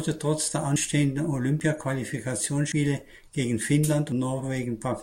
wurde trotz der anstehenden Qlympia-Qualifikationsspiele gegen Finnland und Norwegen